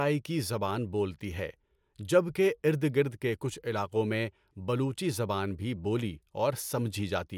سرائیکی زبان بولتی ہے جبکہ ارد گرد کے کچھ علاقوں میں بلوچی زبان بھی بولی اور سمجھی جاتی